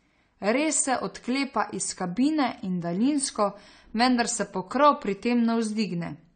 Res se odklepa iz kabine in daljinsko, vendar se pokrov pri tem ne vzdigne.